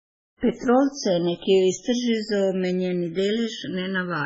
Petrol cene, ki jo je iztržil za omenjeni delež, ne navaja.